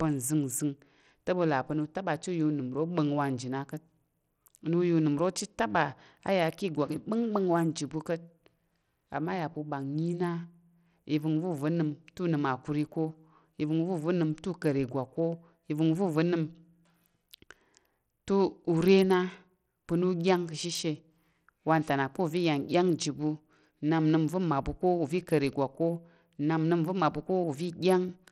pa̱ nzəng- zəng te ɓu là pa̱ nu taba chit u ya unəm ro gbá̱ng wa nji na ka̱t. Nu ya unəm ro taba ya ki ìgwak iɓá̱ngɓa̱ng wa nji ɓu ka̱t "amma" a ya pa̱ uba̱n nyi na, ivəngva̱ uza̱ nəm te, u nəm "akuri ka̱ ivəngva̱ uza̱ nəm te ure na pa̱ na ɗyang ká̱ shishe wanta na kpa uza̱ iya nɗyang nji ɓu nnap nnəm va̱ mmaɓu ka̱ uza̱ i ka̱r ìgwak ká̱, nnap=nnəm va̱ mmaɓu ka̱ uza̱ i ɗyang